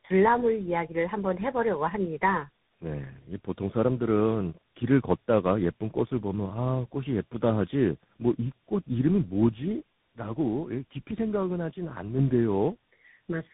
둘나물 이야기를 한번 해보려고 합니다. 네, 이 보통 사람들은 길을 걷다가 예쁜 꽃을 보면 아 꽃이 예쁘다 하지 뭐 이 꽃 이름이 뭐지 라고 예, 깊이 생각은 하진 않는데요.